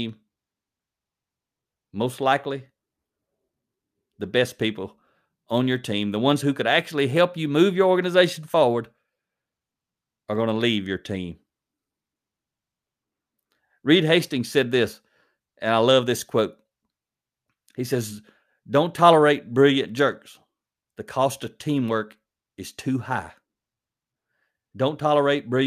most likely the best people on your team, the ones who could actually help you move your organization forward, are going to leave your team. Reed Hastings said this, and I love this quote. He says, Don't tolerate brilliant jerks. The cost of teamwork is too high. Don't tolerate brilliant